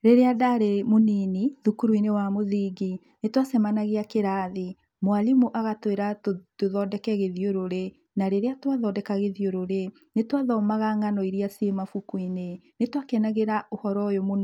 Rĩrĩa ndarĩ mũnini, thukuru-inĩ wa mũthingi, nĩtwacemanagia kĩrathi, mwarimũ agatwĩra tũthondeke gĩthiũrũrĩ. Na rĩrĩa twathondeka gĩthiũrũrĩ, nĩtwathomaga ng'ano iria ciĩ mabukuinĩ. Nĩtwakenagĩra ũhoro ũyũ mũno,